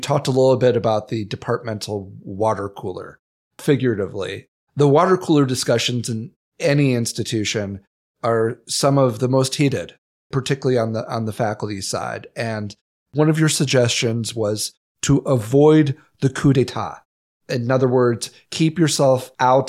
talked a little bit about the departmental water cooler, figuratively. The water cooler discussions in any institution are some of the most heated, particularly on the on the faculty side. And one of your suggestions was to avoid the coup d'etat. In other words, keep yourself out